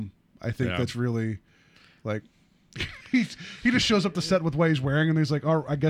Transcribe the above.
I think yeah. that's really like he, he just shows up the set with what he's wearing and he's like, "Oh, I guess